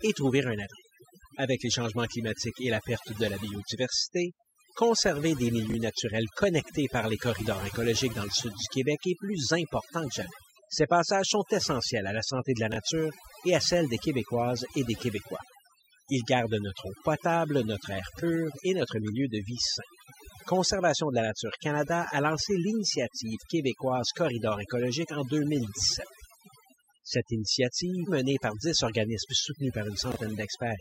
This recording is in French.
et trouver un abri avec les changements climatiques et la perte de la biodiversité, conserver des milieux naturels connectés par les corridors écologiques dans le sud du Québec est plus important que jamais. Ces passages sont essentiels à la santé de la nature et à celle des Québécoises et des Québécois. Ils gardent notre eau potable, notre air pur et notre milieu de vie sain. Conservation de la Nature Canada a lancé l'initiative québécoise Corridor écologique en 2017. Cette initiative, menée par dix organismes soutenus par une centaine d'experts